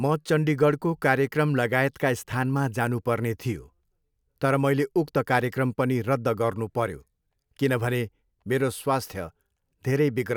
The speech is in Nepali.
म चन्डिगढको कार्यक्रम लगायतका स्थानमा जानुपर्ने थियो तर मैले उक्त कार्यक्रम पनि रद्द गर्नु पऱ्यो, किनभने मेरो स्वास्थ धेरै